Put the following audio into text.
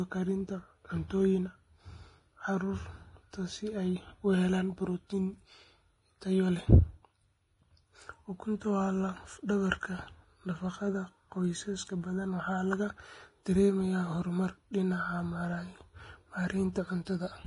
karinta cuntooyinka carruurta si ay u helaan borotiin tayo leh. Ukuntu waa laf-dhabarta nafaqada qoysas badan waxaana laga dareemayaa horumar dhinaca maaraynta cuntada ah.